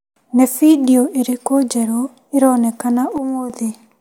Nĩ bindiũ ĩrĩkũ njerũ ĩronekana ũmũthĩ .